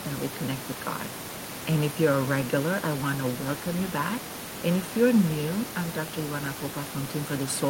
and reconnect with God. And if you're a regular, I want to welcome you back. And if you're new, I'm Dr. Iwana Popa from Team for the Soul,